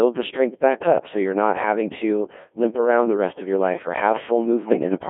build the strength back up, so you're not having to limp around the rest of your life or have full movement in a part